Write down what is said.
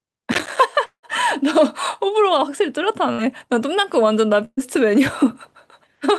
나 호불호가 확실히 뚜렷하네. 나 똠양꿍 완전 나 베스트 메뉴.